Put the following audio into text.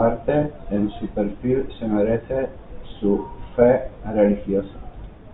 aparte, en su perfil, se merece su fe religiosa.